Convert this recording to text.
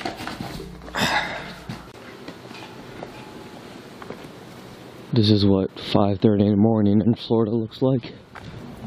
This is what 5.30 in the morning in Florida looks like.